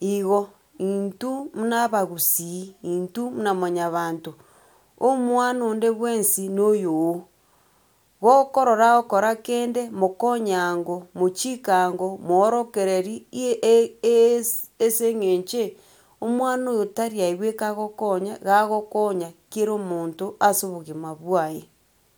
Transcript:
Igo, intwe buna abagusii, intwe muna mwayabanto, omwana onde bwensi na oyogo gokorora agokora kende mokonye ango mochike ango moorokereri i- e- eeesi ase eng'enche, omwana oyo tari aye bweka agokonya iga agokonya kero omonto ase obogima bwaye,